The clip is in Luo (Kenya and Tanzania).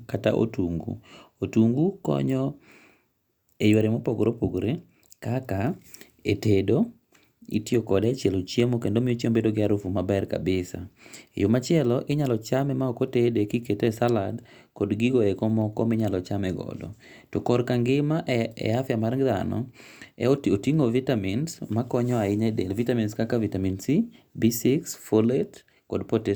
kata otungu. Otungu konyo e yore ma opogore opogore kaka e tedo, itiyo kode e chielo chiemo kendo miyo chiemo bedo gi arufu maber kabisa. Yoo machielo inyalo chamo maok otede ka okete e salad kod gigo eko minyalo chame godo. To korka ngima e afya mar dhano ,otingo Vitamins makonyo ahinya e del vitamins kaka vitamin C,B6 ,Folate kod potassium.